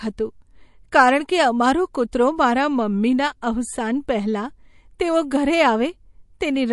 હતું કારણ કે અમારો કૂતરો મારાં મમ્મીના અવસાન પહેલાં તેઓ ઘરે આવે તેની